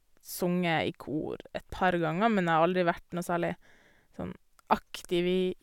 sunget i kor et par ganger, men jeg har aldri vært noe særlig sånn aktiv i